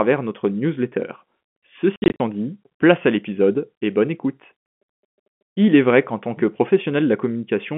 travers notre newsletter. Ceci étant dit, place à l'épisode et bonne écoute. Il est vrai qu'en tant que professionnel de la communication,